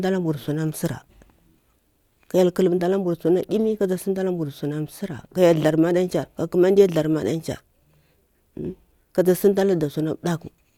lamburu suna ƙakku ka hyel thar maɗan char kata sintalamburu suna ɗakku